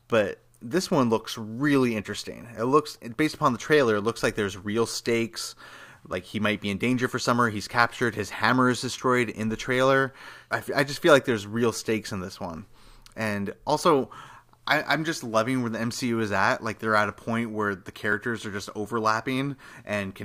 But this one looks really interesting. It looks based upon the trailer, it looks like there's real stakes. Like he might be in danger for summer. He's captured. His hammer is destroyed in the trailer. I, I just feel like there's real stakes in this one, and also I, am just loving where the MCU is at. Like they're at a point where the characters are just overlapping and can